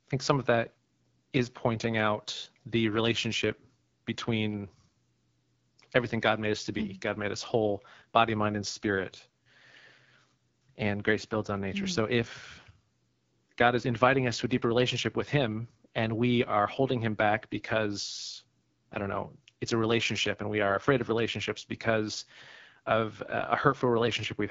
i think some of that is pointing out the relationship between everything God made us to be. Mm-hmm. God made us whole, body, mind, and spirit. And grace builds on nature. Mm-hmm. So if God is inviting us to a deeper relationship with Him, and we are holding Him back because, I don't know, it's a relationship, and we are afraid of relationships because of uh, a hurtful relationship we've